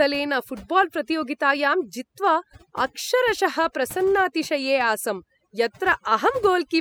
दलेन फ़ुट्बाल्प्रतियोगितायां जित्वा अक्षरशः प्रसन्नातिशये आसम्, यत्र अहं गोल्कीपर्